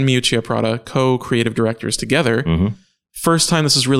Miuccia Prada, co-creative directors together. Mm-hmm. First time this has really